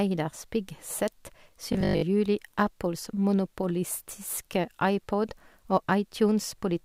Reidar Spigseth 7. juli Apples monopolistiske iPod- og iTunes-politikk.